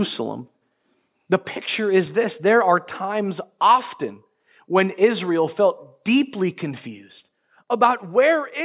Jerusalem, the picture is this there are times often when Israel felt deeply confused about where